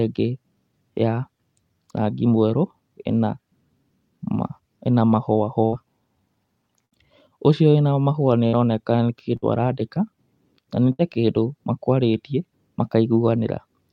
ĩngĩ ya rangi mwerũ, ĩna mahũa hũa. Ũcio wĩna ya mahũa nĩaronania nĩ kĩndũ arandika na nĩ ta kĩndũ makwarĩtie makaiguanĩra.